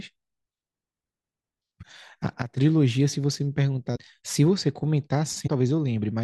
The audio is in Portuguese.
A, a trilogia, se você me perguntar, se você comentar a cena, talvez eu lembre, mas